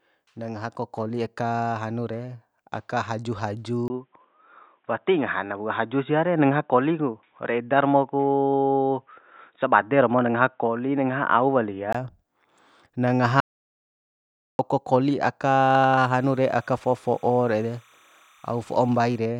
na ngaha kokoli aka nahu re aka haju haju wati ngaha na wua haju su=ia re na ngaha koli ku ra eda romo ku sabade romo na ngaha koli na ngaha au walik ya na ngaha au kokoli aka hanu re aka fofo'o rere au fo'o mbai re